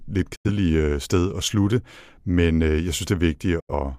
lidt kedeligt øh, sted at slutte, men øh, jeg synes, det er vigtigt at,